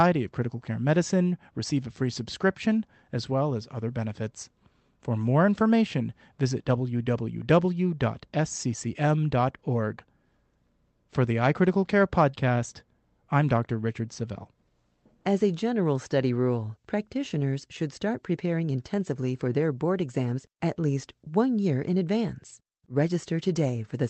of Critical Care Medicine receive a free subscription as well as other benefits. For more information, visit www.sccm.org. For the iCritical Care podcast, I'm Dr. Richard Savel. As a general study rule, practitioners should start preparing intensively for their board exams at least one year in advance. Register today for the